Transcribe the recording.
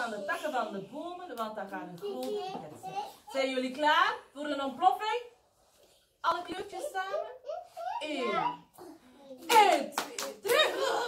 van de bomen, want dat gaat een grote pakket zijn. Zijn jullie klaar voor een ontploffing? Alle kleurtjes samen? Eén, En twee, drie.